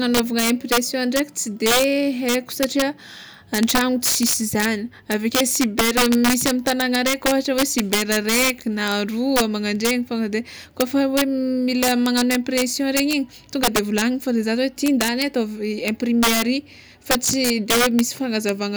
fagnanaovana impression ndraiky tsy de haiko satria an-tragno tsisy zany aveke cyber misy amy tagnagna raiky ôhatra hoe cyber raiky na roa magnandregny fôgna de kôfa hoe mila magnagno impression regny igny tonga de volagniny fô ze zaza hoe ty ndana e ataovy imprime ery fa tsy de hoe misy fagnazavana